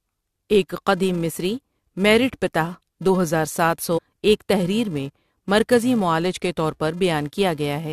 ایک قدیم مصری، میرٹ پتاہ دو ہزار ساتھ سو ایک تحریر میں مرکزی معالج کے طور پر بیان کیا گیا ہے۔